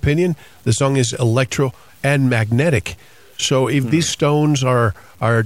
opinion, the sun is electro and magnetic. So if hmm. these stones are are